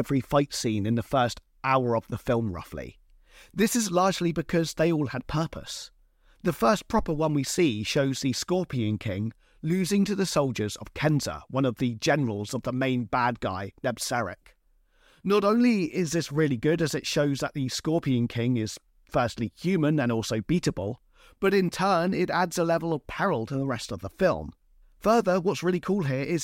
every fight scene in the first hour of the film, roughly. This is largely because they all had purpose. The first proper one we see shows the Scorpion King losing to the soldiers of Khensa, one of the generals of the main bad guy, Nebserek. Not only is this really good as it shows that the Scorpion King is firstly human and also beatable, but in turn it adds a level of peril to the rest of the film. Further, what's really cool here is